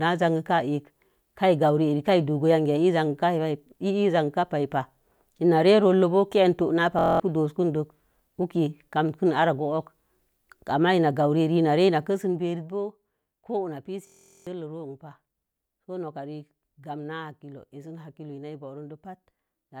rakika inki ka'a gawu'u re pa. Kaido'awugo zankika. in zarkikapa. ln re ro̱o̱lon bo̱o̱ kenin o'owu naina pi do̱o̱gun do guki kamgin are go̱o̱wuko. Ama ina are na kəsi ba'ar bo̱o̱. kowu napi sə dəllək npa sə nokarik kami n hakilo. desə haki lo n inibo̱o̱ron n